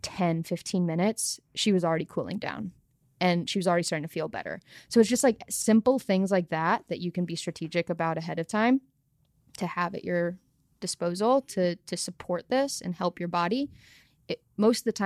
10, 15 minutes, she was already cooling down and she was already starting to feel better. So it's just like simple things like that that you can be strategic about ahead of time to have at your disposal to to support this and help your body. It, most of the time